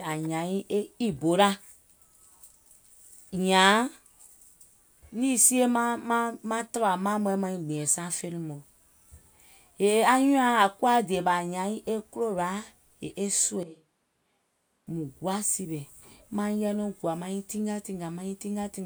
àŋ nyaaŋ Ìbolà, nìì sie maŋ tàwà maì mɔ̀ɛ̀ maiŋ gbìàŋ saaŋ fenìŋ mɔ̀ɛ̀. Yèè anyùùŋ àŋ kuwa dèè bà àŋ nyaaŋ kulòraà yèè e sòi, mùŋ guà sìwè, maiŋ yai nɔŋ tingatìngà maiŋ tingatìngà maiŋ tingatìngà